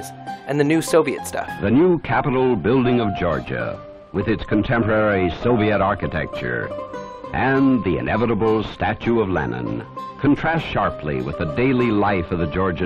and the new Soviet stuff. The new capital building of Georgia, with its contemporary Soviet architecture, and the inevitable statue of Lenin, contrast sharply with the daily life of the Georgian